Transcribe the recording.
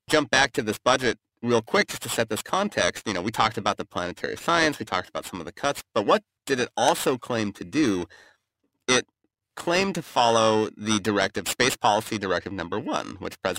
jump back to this budget real quick, just to set this context, you know, we talked about the planetary science, we talked about some of the cuts, but what did it also claim to do? It claimed to follow the directive, Space Policy Directive Number One, which President